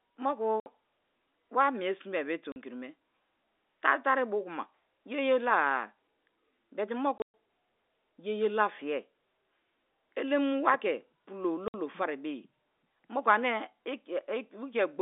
Mo̱ku̱ wa mi̱e simewe tomikirime tari tari kuma ye̱a-ye̱a la-a but moku ye̱a-yea la fiye̱. Elem wa ke̱ pulo ololo feriye, moku ike